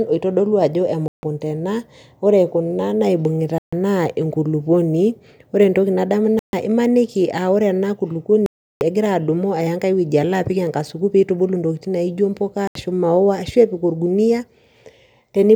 oitodolu aajo emunkunda eena, oore kuuna naibung'ita naa enkulupuoni, oore entoki nadamu naa imaniki aah oore eena kulupuonui naa kegira adumu aaya enkae wueji aalo apik enkasuku peyie eitubulu intokitin naijo imaua arashu impuka, arashu epik orkuniyia, tenepik